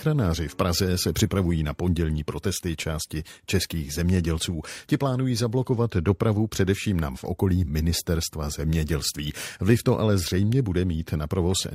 záchranáři v Praze se připravují na pondělní protesty části českých zemědělců. Ti plánují zablokovat dopravu především na v okolí ministerstva zemědělství. Vliv to ale zřejmě bude mít na provoz